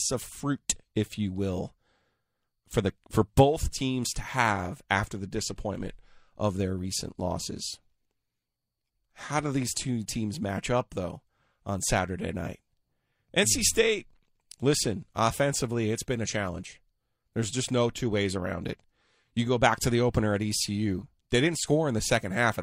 of fruit, if you will, for the for both teams to have after the disappointment of their recent losses. How do these two teams match up though on Saturday night? NC hmm. State, listen, offensively it's been a challenge. There's just no two ways around it. You go back to the opener at ECU. They didn't score in the second half of